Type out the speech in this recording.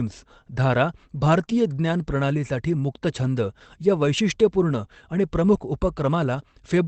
धारा भारतीय ज्ञान प्रणालीसाठी मुक्तछंद या वैशिष्ट्यपूर्ण आणि प्रमुख उपक्रमाला